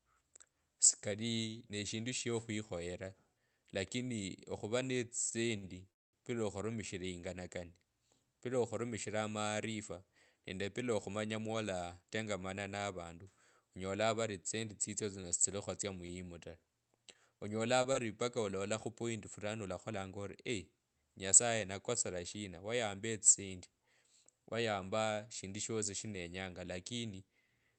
sikali neshindu sho khwikhoyera lakini khuva netsisendi bila okhurumishila eyinga nakani bila khurumishira. Amaarifa nende bila okhumanya mwolatengamana navandu. onyolanga vari tsisendi tsitsyo tsino sichilekha tsya muhimu ta onyola vari baka olola khopoindi fulani olakhulango ori eei nyesaye nakosela shina wayamba etsisendi wayamba shindu shosi shinenyanga lakini